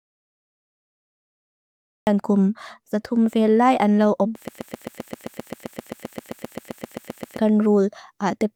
an an kum. Zatumve lai an lau om fe American rule a te